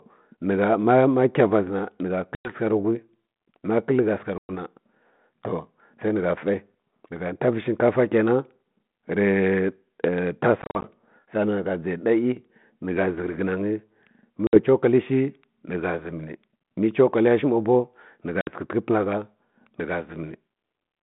ni gha ma kəvə zi na na gha sələ rə whwi ma kəl gha səkə rə whwi na to sai ni gha fəi ni gha nfavi shikada kəna rə tasawa sa’a nan nə gha dʒə ɗa iyi nə gha zikə rə ghə na nyi mə chokali shi ni gha zəm ni mə chokali ya shi ma bow hə gha tsələkə pla gha nə gha zəm ni